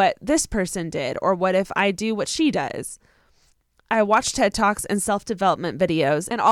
this person did, or what if I do what she does? I watch TED Talks and self development videos, and all